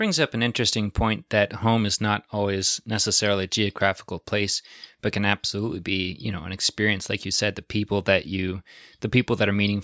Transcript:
brings up an interesting point that home is not always necessarily a geographical place, but can absolutely be, you know, an experience. Like you said, the people that you, the people that are meaningful